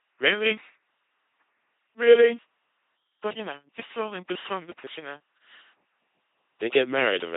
Really? Really? But you know, it's all in good fun because you know they get married